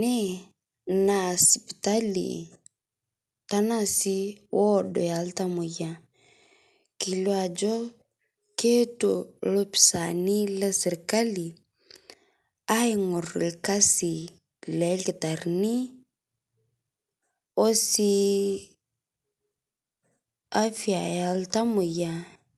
ene na sipitali tana si ward oltamoyia kelio ajo eetuo lafisaani leserkali aingoru esiai oldakitari osii afya oltamoyia